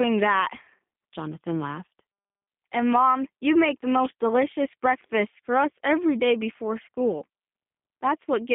doing that. Jonathan laughed. And Mom, you make the most delicious breakfast for us every day before school. That's what